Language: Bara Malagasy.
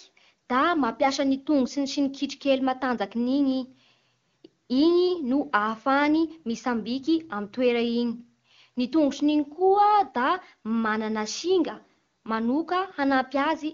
da mampiasa ny tongotry sy ny kitrokely matanjakin'igny i. Igny no ahafahany mitsambiky amy toera igny. Ny tongotrin'igny koa da manana singa manoka hanampy azy